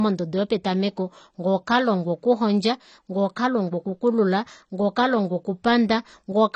mondodo yopetameko ngee okalongwa okuhondja ngee okalongwa okukulula ngee okalongwa okupanda ngee